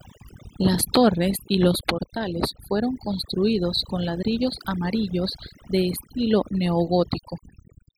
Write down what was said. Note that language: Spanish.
Las torres y los portales fueron construidos con ladrillos amarillos de estilo neogótico.